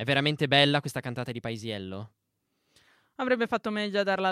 veramente bella questa cantata di Paisiello. Avrebbe fatto meglio a darla